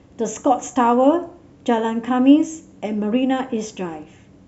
The Scotts Tower Jalan Khamis and Marina East Drive